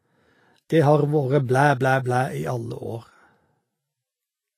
Det har vore blæ, blæ, blæ i alle år.